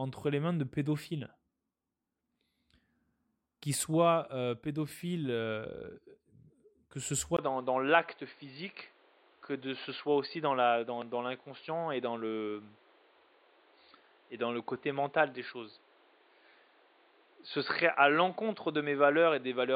entre les mains de pédophiles. Qui soient euh, pédophiles, euh, que ce soit dans, l'acte physique, que de ce soit aussi dans l'inconscient et dans le et dans le côté mental des choses. Ce serait à l'encontre de mes valeurs et des valeurs